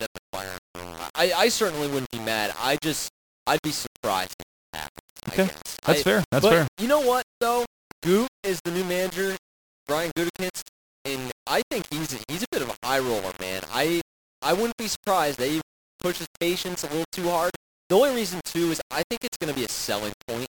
them to fire him for a while. I, I certainly wouldn't be mad. I just I'd be surprised if it happens. Okay. I guess that's I, fair. That's fair. You know what though? Goot is the new manager, Brian Gutekunst, and I think he's he's a bit of a high roller, man. I I wouldn't be surprised they pushes patience a little too hard. The only reason too is I think it's going to be a selling point